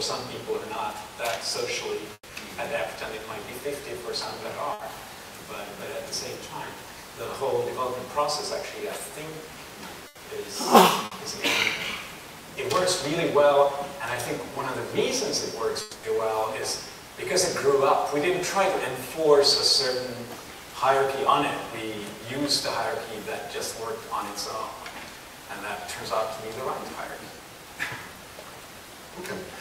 some people who are not that socially adept, and it might be 50 for some that are. But, but at the same time, the whole development process actually, I think, is, is it works really well, and I think one of the reasons it works well is because it grew up. We didn't try to enforce a certain hierarchy on it. We used the hierarchy that just worked on its own. And that turns out to be the right hierarchy. Okay.